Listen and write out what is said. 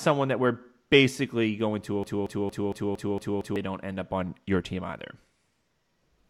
someone that we're basically going to they don't end up on your team either.